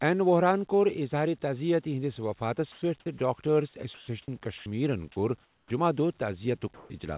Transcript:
N وۄہراہَن کۄٚر اظہارِ تٕعزیٖعَت یہنٛدِس وفاتَس پؠٹھ تٕہ ڈاکٹرس ایٚسوسِییشن کشمیرن کوٚر جمعہ دۄہ تٕعزیٖعَتُک اِجلاَس۔